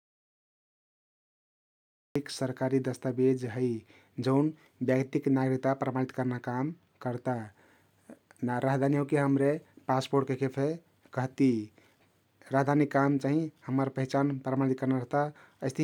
अधिकारिक सरकारी दस्तावेज हइ जउन व्यक्तिक नागरिक्ता प्रमाणित कर्ना काम कर्ता । राहदानी ओहके हम्रे पास्पोर्ट कहिके फे कहती । राहदानीक काम चाहिं हम्मर पहिचान प्रमाणित कर्ना रहता । अइस्तहिं